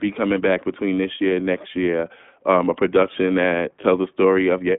be coming back between this year and next year. Um, a production that tells a story of your